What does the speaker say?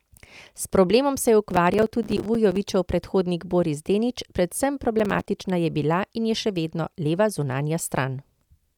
S problemom se je ukvarjal tudi Vujovićev predhodnik Boris Denić, predvsem problematična je bila, in je še vedno, leva zunanja stran.